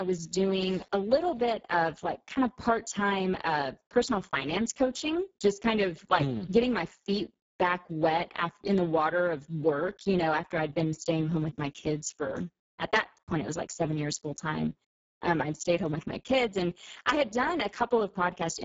was doing a little bit of like kind of part time uh, personal finance coaching, just kind of like mm. getting my feet back wet in the water of work, you know, after I'd been staying home with my kids for, at that point, it was like seven years full time. Um, I'd stayed home with my kids. And I had done a couple of podcast